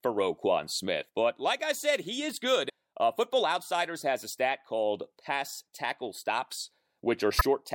for Roquan Smith. But like I said, he is good. Uh, Football Outsiders has a stat called pass tackle stops, which are short